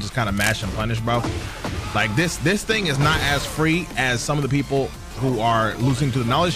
just kind of mash and punish, bro. Like this this thing is not as free as some of the people who are losing to the knowledge